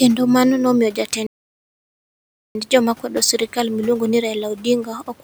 Kendo mano nomiyo jatend joma kwedo sirkal miluongo ni Raila Odinga, okwayo mondo oyiene.